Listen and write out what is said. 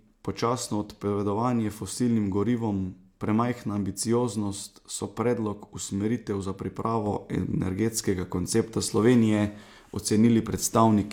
počasno odpovedovanje fosilnim gorivom, premajhna ambicioznost, so predlog usmeritev za pripravo energetskega koncepta Slovenije ocenili predstavniki